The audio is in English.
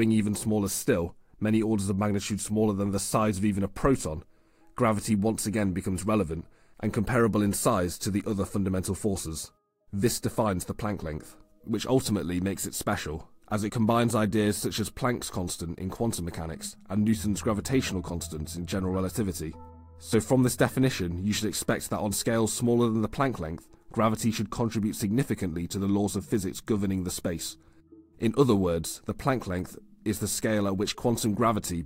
even smaller still, many orders of magnitude smaller than the size of even a proton, gravity once again becomes relevant and comparable in size to the other fundamental forces. This defines the Planck length which ultimately makes it special, as it combines ideas such as Planck's constant in quantum mechanics and Newton's gravitational constant in general relativity. So from this definition, you should expect that on scales smaller than the Planck length, gravity should contribute significantly to the laws of physics governing the space. In other words, the Planck length is the scale at which quantum gravity